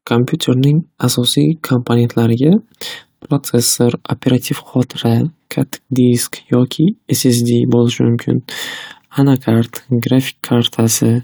Kompyuterning asosiy kompanentlariga protsessor, operativ xotira, qattiq disk yoki SSD bo'lishi mumkin. Anakart grafik kartasi